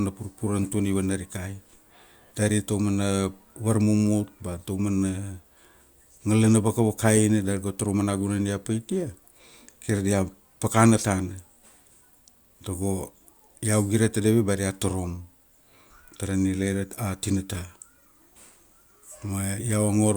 na purpuruan i tuna i vanarikai dari ta umana varmumut ba taumana ngalana vakvakaina dar go taraumana gunan dia paitia, kir dia pakana tana. Tago, iau gire tadavia ba dia torom tara nilai ra tinata, ma iau ongor